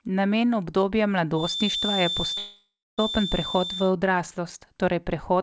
Namen obdobja mladostništva je postopen prehod v odraslost, torej prehod